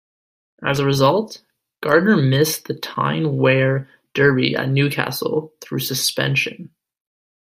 As a result, Gardner missed the Tyne-Wear derby at Newcastle through suspension.